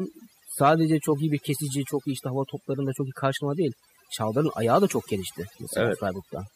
sadece çok iyi bir kesici, çok iyi işte hava toplarında çok iyi karşılama değil. Çağlar'ın ayağı da çok gelişti mesela evet. Freiburg'da.